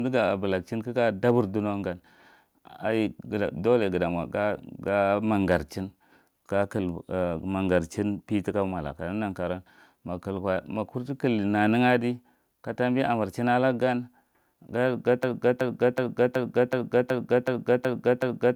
ngha abulachin kagako dabour dounoun, gan ai doulai nghi tamo gaman garchin a gaman garchin piye lika mola kaneghi nankarou wan maga kur tikitili nanin adi katabe amarchin alaghe gan gadi kodda